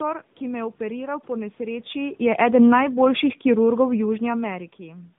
ki me je operiral po nesreči, je eden najboljših kirurgov v Južni Ameriki.